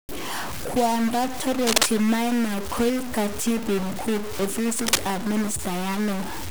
Kwondo Dorothy Maina koik Katibu Mkuu, Ofist ab ministayat neo.